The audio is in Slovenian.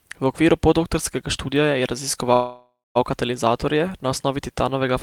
V okviru podoktorskega študija je raziskoval katalizatorje na osnovi titanovega